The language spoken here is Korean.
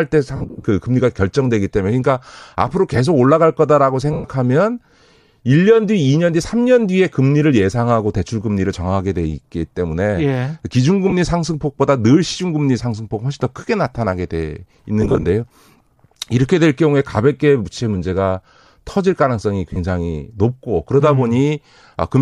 때 상, 그 금리가 결정되기 때문에. 그러니까 앞으로 계속 올라갈 거다라고 생각하면 1년 뒤, 2년 뒤, 3년 뒤에 금리를 예상하고 대출 금리를 정하게 돼 있기 때문에 예. 기준금리 상승폭보다 늘 시중금리 상승폭 훨씬 더 크게 나타나게 돼 있는 건데요. 이렇게 될 경우에 가볍게 무채 문제가 터질 가능성이 굉장히 높고 그러다 음. 보니 아,